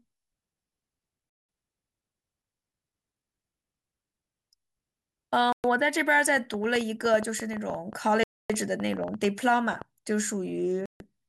嗯，呃我在这边儿在读了一个，就是那种 college 的那种 diploma，就属于